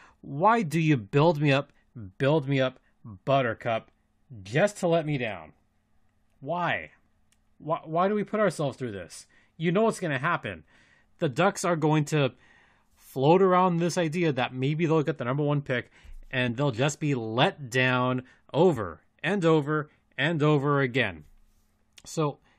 why do you build me up build me up Buttercup just to let me down. Why? Why, why do we put ourselves through this? You know what's going to happen. The Ducks are going to float around this idea that maybe they'll get the number one pick and they'll just be let down over and over and over again. So